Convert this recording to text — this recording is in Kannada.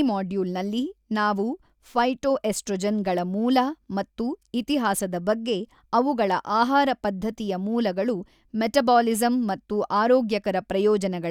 ಮಾಡ್ಯೂಲ್ನಲ್ಲಿ ನಾವು ಫೈಟೊಎಸ್ಟ್ರೊಜೆನ್ ಗಳ ಮೂಲ ಮತ್ತು ಇತಿಹಾಸದ ಬಗ್ಗೆ ಅವುಗಳ ಆಹಾರ ಪದ್ಧತಿಯ ಮೂಲಗಳು ಮೆಟಬಾಲಿಸಂ ಮತ್ತು ಆರೋಗ್ಯಕರ ಪ್ರಯೋಜನಗಳ